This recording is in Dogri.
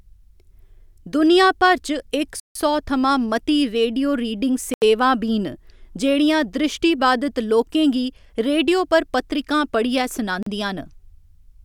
दुनिया भर च इक सौ थमां मती रेडियो रीडिंग सेवां बी न जेह्‌‌ड़ियां दृशिट्रबाधित लोकें गी रेडियो पर पत्रिकां पढ़ियै सुनांदियां न।